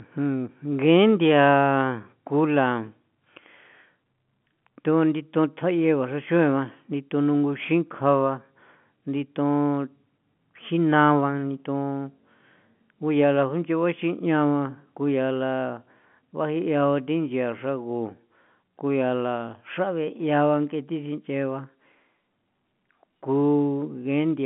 ngee nthia kula tundi thun thja' ye ba thi jua xra xaoen ba ni thununxinkja ba na nditon jinaua ba nditon juiya la ba nchi ngaxi ñaa ba kuyala bajiao ba thi nchia xrago ku yala xra beyaa ba ke thi sinch'ee ba ku geenthia